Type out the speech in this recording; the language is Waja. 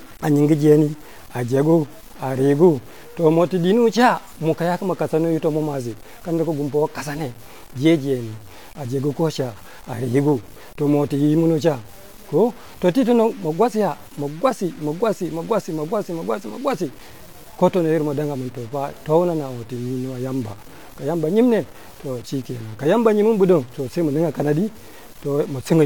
anyingu jeni a jegu a rigu to ti dino cha mo yaku ma kasano mwasi? kadda ku gumpa wo kasani jejeni, ajegu kocha a rigu, to mo tu yir muno cha, twi tono ma gwasi ma gwasi ma gwasi ma gwasi ma gwasi ma gwasi ko tono yiri towuna na ma danga ti nyi nu wa yir Yamba, ka Yamba nyim ne to shikenan ka Yamba nyimimbu ne don toh sai ma ninga kanadi ma sengo